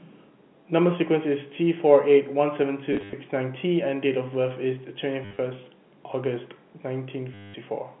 number sequence is T four eight one seven two six nine T and date of birth is twenty first August nineteen fifty four